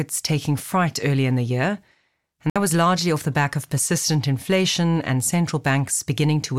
taking fright early in the year, and that was largely off the back of persistent inflation and central banks beginning to